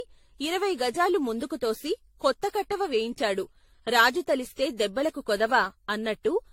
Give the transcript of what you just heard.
ఇరవై గజాలు ముందుకుతోసి కొత్త కట్టవ వేయించాడు రాజు తలిస్తే దెబ్బలకు కొదవా అన్నట్టు